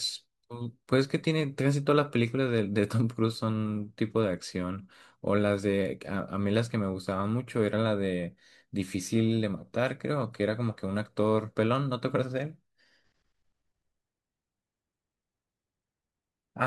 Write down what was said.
pu- pues que tiene casi todas las películas de, de Tom Cruise son tipo de acción. O las de, a, a mí las que me gustaban mucho era la de Difícil de Matar, creo, que era como que un actor pelón, ¿no te acuerdas de él? Ah,